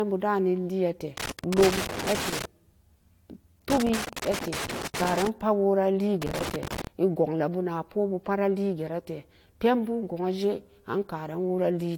boo da nee a lee e tee tobee e te. Karan woo pat a lee a jee bee tee tee pen boo gon jee ka woo wa lee